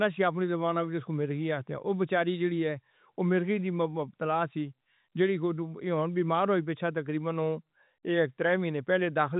اسسی اپنی زبان وچ مرگی آخدے آں۔ او بیچاری جیڑی اے، مرگی دے مبتلا سی جیڑی ہن کوئی بیمار ہوئی پیچھیں یہ ہک ترے مہینے پہلے داخل